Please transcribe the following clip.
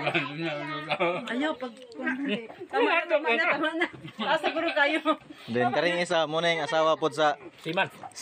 tinunuan. Ayaw, pag Tama na, tama na, tama na. Ah, siguro kayo. Then, karing isa, muna yung asawa po sa... Siman.